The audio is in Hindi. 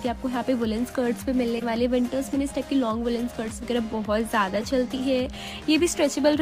की आपको यहाँ पे वुलन स्कर्ट्स पे मिलने वाले विंटर्स में इस टाइप की लॉन्ग वुलन स्कर्ट्स वगैरह बहुत ज़्यादा चलती है ये भी स्ट्रेचेबल